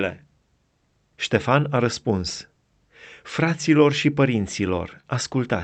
Ștefan a răspuns, Fraților și părinților, ascultați!